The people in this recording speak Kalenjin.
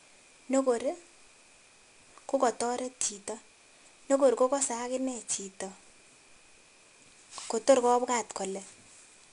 negor kokaotoret chito negor kogose agine chito kotor kobwat kole